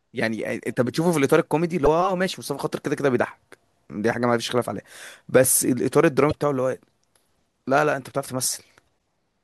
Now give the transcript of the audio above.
يعني انت بتشوفه في الاطار الكوميدي اللي هو اه ماشي مصطفى خاطر كده كده بيضحك دي حاجة ما فيش خلاف عليها بس الاطار الدرامي بتاعه اللي هو لا لا انت بتعرف تمثل